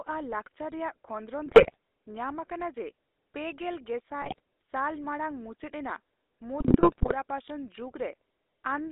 ᱟᱨ ᱞᱟᱠᱪᱟᱨ ᱨᱮᱭᱟᱜ ᱠᱷᱚᱸᱫᱽᱨᱚᱱ ᱛᱮ ᱧᱟᱢ ᱟᱠᱟᱱᱟ, ᱡᱮ ᱯᱮᱜᱮᱞ ᱜᱮᱥᱟᱭ ᱥᱟᱞ ᱢᱟᱲᱟᱝ ᱢᱩᱪᱟᱹᱫ ᱮᱱᱟ ᱢᱚᱫᱭᱚ ᱯᱩᱨᱟᱯᱟᱥᱚᱱ ᱡᱩᱜᱽ ᱨᱮ